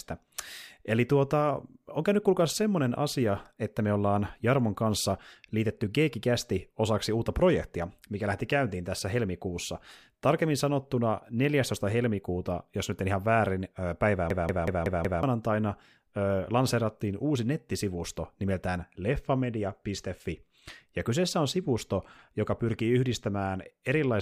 Eli tuota, on käynyt kuulkaa semmoinen asia, että me ollaan Jarmon kanssa liitetty Geekikästi osaksi uutta projektia, mikä lähti käyntiin tässä helmikuussa. Tarkemmin sanottuna 14. helmikuuta, jos nyt en ihan väärin päivää maanantaina ö, lanserattiin uusi nettisivusto nimeltään leffamedia.fi. Ja kyseessä on sivusto, joka pyrkii yhdistämään erilaisia